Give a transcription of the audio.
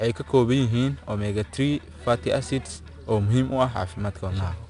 Waxay ka kooban yihiin omega-3 fatty acids, oo muhiim u ah caafimaadka wadnaha.